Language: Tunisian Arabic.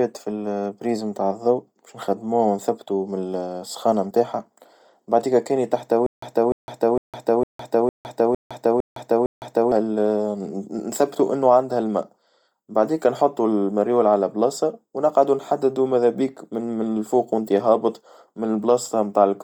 في البريزو نتاع الظو، شو نخدموه ونثبتو من السخانة متاعها، بعد كدا كإني تحتوي لنثبتو إنو عندها الماء، بعديكا نحطو المريول على بلاصة، ونقعدو نحددو مذابيك من من الفوق وانتي هابط من البلاصة نتاع